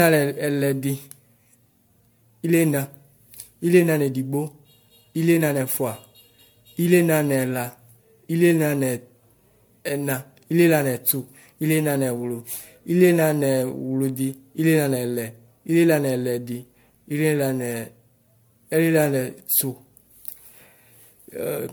nɛlɛdi, iliena, iliena nedigbo, iliena nɛfʋa, iliena nɛla, iliena nɛna, iliena nɛtʋ, iliena nɛwlʋ, iliena nɛwlʋdi, iliena nɛlɛ, iliena nɛlɛdi, iliena nɛtʋ,